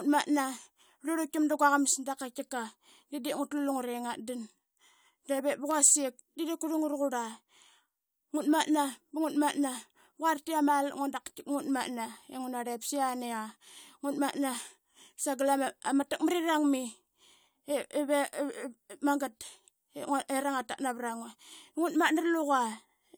matna ba rlurluit tam da quaqamas dap qaitkika de diip ngutle lungre ngat dan. Davip quasik de de qurlingua raqurla. ngut matna ba ngut matna ba quate ama lak ngua da qaitikika ngut matna i ngunarlip siyania. Ngut manta sagal amatak mrirang mai i magat dirang ngata navrangva i ngut matna raluqa.